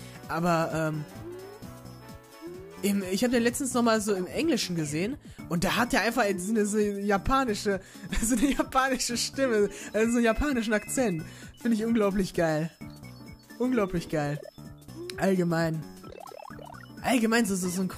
Aber, ähm, im, ich habe den letztens nochmal so im Englischen gesehen und da hat er einfach eine, so eine japanische, so eine japanische Stimme, also so einen japanischen Akzent. Finde ich unglaublich geil. Unglaublich geil. Allgemein. Allgemein, so, so